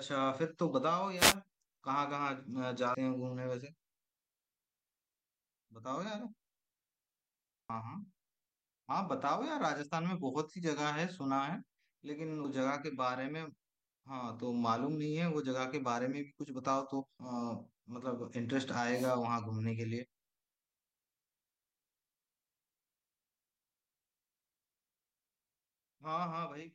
अच्छा फिर तो बताओ यार कहाँ कहाँ अ, जा सकते हैं घूमने वैसे बताओ यार हाँ हाँ हाँ बताओ यार राजस्थान में बहुत सी जगह है सुना है लेकिन वो जगह के बारे में हाँ तो मालूम नहीं है वो जगह के बारे में भी कुछ बताओ तो अ, मतलब इंटरेस्ट आएगा वहाँ घूमने के लिए हाँ हाँ भाई